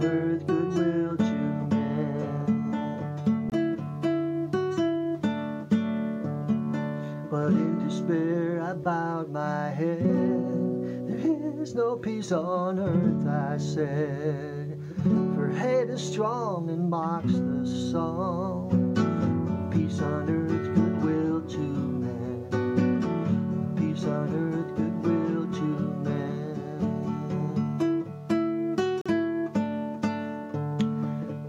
I bowed my head. There is no peace on earth, I said, for hate is strong and mocks the song. Peace on earth, goodwill to men. Peace on earth, goodwill to men.